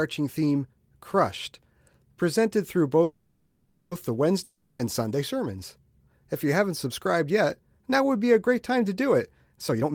theme, Crushed, presented through both the Wednesday and Sunday sermons. If you haven't subscribed yet, now would be a great time to do it so you don't